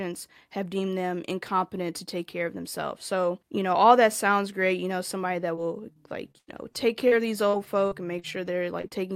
have deemed them incompetent to take care of themselves. So, you know, all that sounds great, you know, somebody that will like, you know, take care of these old folk and make sure they're like taken